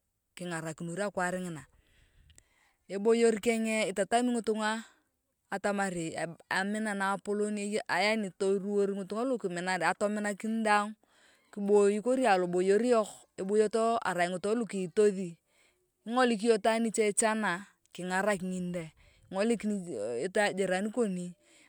kingarakinor akwaar ngina eboyor keng itatami ngitunga atamar amina napoleon yaani toruwor ngitunga lokiminan atominakin daang kiboi kori aloboyer yok eboyoto arai ngitunga lokiitothi kiingolik iyong itwaan niche ichana kingarak ngini dang kingoliki jirani koni